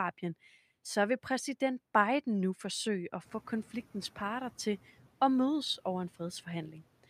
så vil præsident Biden nu forsøge at få konfliktens parter til at mødes over en fredsforhandling.